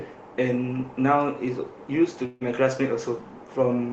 and now is used to my classmate also from